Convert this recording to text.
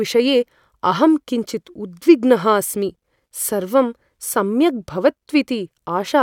विषये अहं किञ्चित् उद्विग्नः अस्मि, सर्वं सम्यक् भवत्विति आशासे।